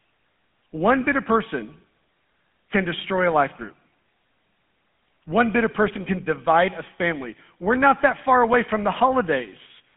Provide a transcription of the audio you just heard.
One bitter person can destroy a life group. One bitter person can divide a family. We're not that far away from the holidays.